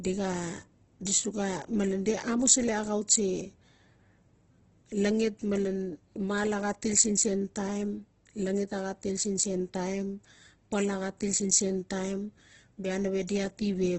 di xaa di sux xaa malen amusili axau tsi laxit malen mal axa til sin sen taim laxit axa til sin s ntaim pal axa til sin sen taim bia nave di ati se